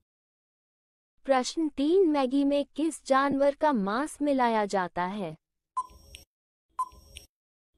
प्रश्न तीन मैगी में किस जानवर का मांस मिलाया जाता है